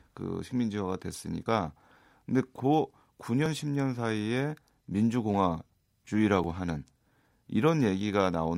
그 식민지화가 됐으니까. 근데 그 9년 10년 사이에 민주공화주의라고 하는 이런 얘기가